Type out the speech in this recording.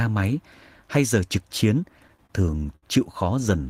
máy hay giờ trực chiến thường chịu khó dần